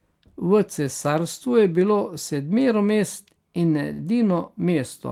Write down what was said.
V cesarstvu je bilo sedmero mest in edino mesto.